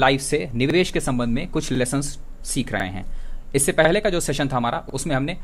life से निवेश के संबंध में कुछ लेसन्स सीख रहे हैं इससे पहले का जो सेशन था हमारा उसमें हमने